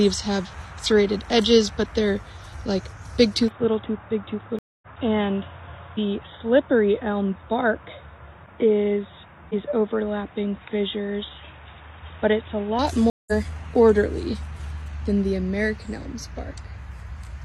leaves have serrated edges but they're like big tooth little tooth big tooth little and the slippery elm bark is these overlapping fissures, but it's a lot more orderly than the American elm's bark.